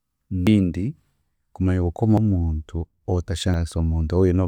N'ekindi kumanya obukomooko bw'omuntu otashanga waataasa omuntu owoine